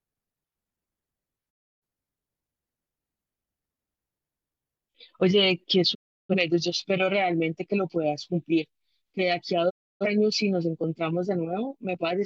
Oye, qué sueño bello. Yo espero realmente que lo puedas cumplir. Que de aquí a años, si nos encontramos de nuevo, me puedas